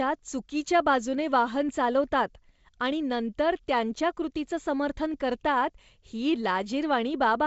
चुकीच्या बाजूने वाहन चालवतात आणि नंतर त्यांच्या कृतीचं समर्थन करतात ही लाजिरवाणी बाब